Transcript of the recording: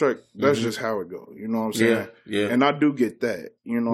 that's mm-hmm. just how it goes. You know what I'm saying? Yeah, yeah. And I do get that. You know right.